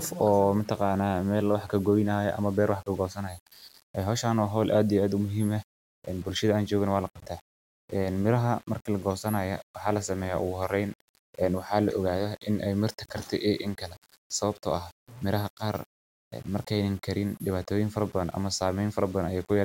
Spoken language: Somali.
qof oo ma taqaanaa meel looxa kagoinaaya ama beer waax ka go'sannayo ay howshaano hawl aadi yey adigu muhiim ah in bulshada joogin waa la qabta. Miraha marka la go'sannayo waxaa la sameeyay u horreyn in waxa lagu ogaado inay mirti karti in kala sababtoo ah miraha qaar markaynin karin dhibaatooyin farboon ama saameeynta farboon ay ku